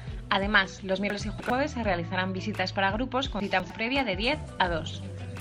Además, los miércoles y jueves se realizarán visitas para grupos con cita previa de 10 a 2.